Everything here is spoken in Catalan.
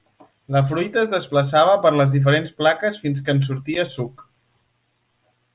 La fruita es desplaçava per les diferents plaques fins que en sortia suc.